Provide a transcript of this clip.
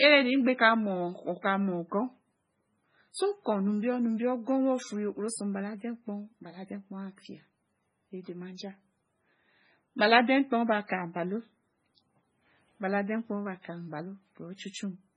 ā reni re mghe ka mo oka mōr gōn. so kon bie mbia gon wo wen wen so mbalo adenkpon. mbalo adenkpon afiā re dai ma-jā. mbalo adenkpon baī akāā mbalo ochuichui